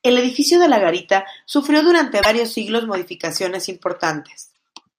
El edificio de la garita sufrió durante varios siglos modificaciones importantes.